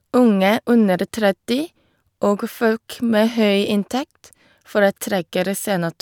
Unge under 30 og folk med høy inntekt foretrekker senatoren